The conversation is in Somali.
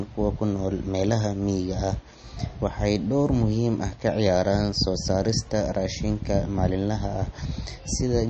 kuwa ku nool meelaha miyiga ah. Waxay door muhiim ah ka ciyaaraan soo saarista raashinka maalinlaha ah sida